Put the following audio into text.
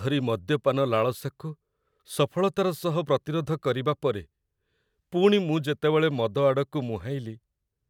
ଧରି ମଦ୍ୟପାନ ଲାଳସାକୁ ସଫଳତାର ସହ ପ୍ରତିରୋଧ କରିବା ପରେ, ପୁଣି ମୁଁ ଯେତେବେଳେ ମଦ ଆଡ଼କୁ ମୁହାଁଇଲି,